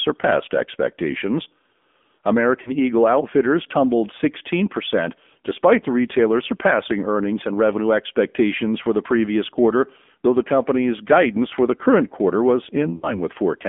surpassed expectations. American Eagle Outfitters tumbled 16%, despite the retailer surpassing earnings and revenue expectations for the previous quarter, though the company's guidance for the current quarter was in with